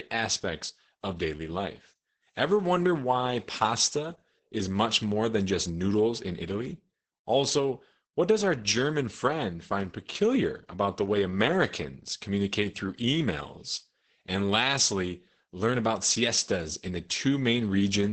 aspects of daily life. Ever wonder why pasta is much more than just noodles in Italy? Also, what does our German friend find peculiar about the way Americans communicate through emails? And lastly, learn about siestas in the two main regions